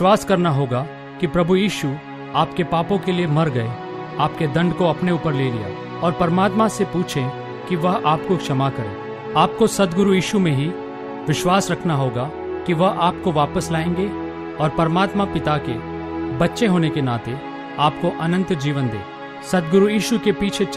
विश्वास करना होगा कि प्रभु यीशु आपके पापों के लिए मर गए आपके दंड को अपने ऊपर ले लिया और परमात्मा से पूछें कि वह आपको क्षमा करे आपको सदगुरु यीशु में ही विश्वास रखना होगा कि वह आपको वापस लाएंगे और परमात्मा पिता के बच्चे होने के नाते आपको अनंत जीवन दे सदगुरु यीशु के पीछे